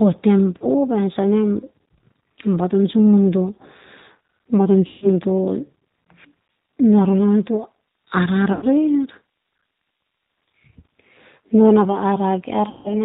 Poh tem po, bua ton subun to- boa ton subun to no roh na to ara roh rer. No na pa ara, ki ara